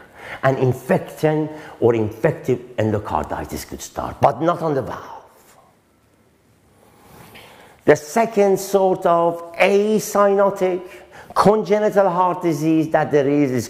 And infection or infective endocarditis could start, but not on the valve. The second sort of acyanotic congenital heart disease that there is is